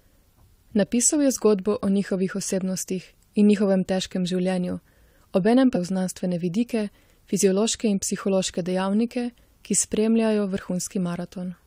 Napisal je zgodbo o njihovih osebnostih in njihovem težkem življenju, obenem znanstvene vidike, fiziološke in psihološke dejavnike, ki spremljajo vrhunski maraton.